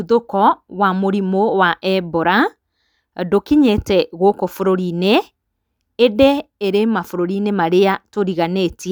mũtuthũko wa mũrimo wa Ebola ndũkinyĩte gũkũ bũrũrinĩ ĩndĩ ĩrĩ mabũrũri marĩa tũriganĩtie,